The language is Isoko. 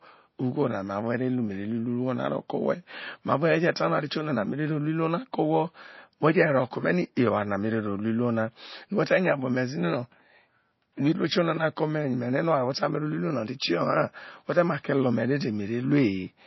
ugho na mavo we re ta no eware tiona na. mere ro lu iruo na ko we ọ we je rọ nọ mero lu iruo na me te we je rọ kome eware na me ro lu iruo na we te nya bru ome ze no oware tiona mere ro lu iruo na yo merk no eware ikiọhọ mere lu e hi